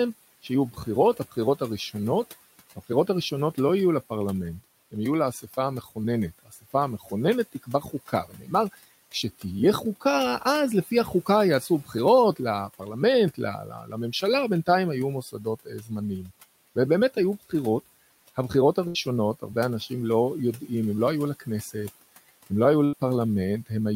שיהיו בחירות, הבחירות הראשונות, הבחירות הראשונות לא יהיו לפרלמנט. הם יהיו לאספה המכוננת. האספה המכוננת תקבע חוקה, ונאמר, כשתהיה חוקה, אז לפי החוקה יעשו בחירות לפרלמנט, לממשלה, בינתיים היו מוסדות אה, זמניים. ובאמת היו בחירות. הבחירות הראשונות, הרבה אנשים לא יודעים, הם לא היו לכנסת, הם לא היו לפרלמנט, הם